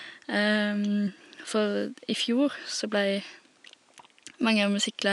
For d i fjor så blei Manger Musikklag